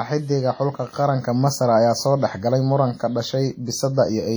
Xidiga xulka qaranka Masar ayaa soo dhexgalay muran ka dhashay bisadaha iyo